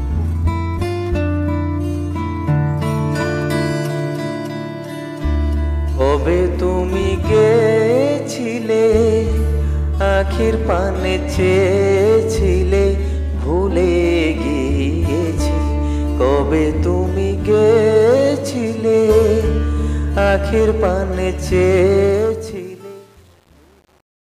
চোখের পানে চেয়েছিলে ভুলে গিয়েছি কবে তুমি গেছিলে আখের পানে চেয়েছিলে ভুলে